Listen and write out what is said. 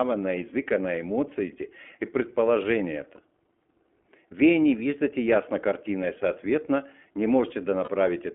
на язика, на эмоции и предположения это. Вы не видите ясно картины и, соответственно, не можете донаправить и